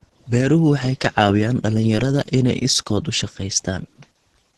Beeruhu waxay ka caawiyaan dhalinyarada inay iskood u shaqeystaan.